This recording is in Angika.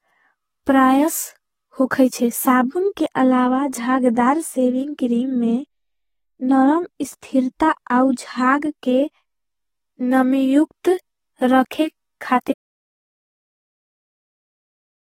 प्रायस। होगईच्छे साबुन के अलावा ज्हागदार सेविंग क्रीम में। नरम इस्तिरता आउ ज्हाग के नमियूक्त रखे खातिर।